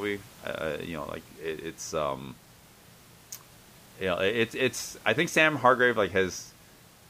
movie uh, you know like it, it's um you know it's it's i think sam hargrave like has